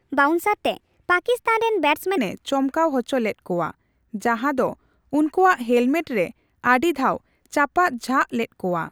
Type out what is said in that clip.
Bouncer ᱛᱮ ᱯᱟᱠᱤᱥᱛᱷᱟᱱ ᱨᱮᱱ ᱵᱮᱴᱥᱢᱮᱱᱮ ᱪᱚᱢᱠᱟᱣ ᱚᱪᱚ ᱞᱮᱫᱠᱳᱣᱟ, ᱡᱟᱸᱦᱟ ᱫᱚ ᱩᱱᱠᱳᱣᱟᱜ ᱦᱮᱞᱢᱮᱴ ᱨᱮ ᱟᱹᱰᱤ ᱫᱷᱟᱣ ᱪᱟᱯᱟᱫ ᱡᱷᱟᱜ ᱞᱮᱫ ᱠᱚᱣᱟ᱾